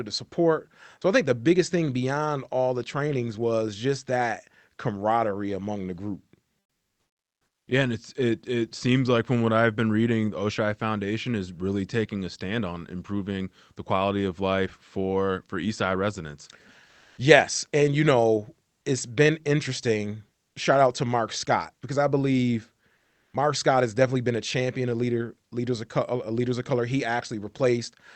to support. So I think the biggest thing beyond all the trainings was just that camaraderie among the group. Yeah, and it's it it seems like from what I've been reading, the Oishei Foundation is really taking a stand on improving the quality of life for for Eastside residents. Yes, and you know it's been interesting. Shout out to Mark Scott because I believe Mark Scott has definitely been a champion a leader leaders of, co- uh, leaders of color. He actually replaced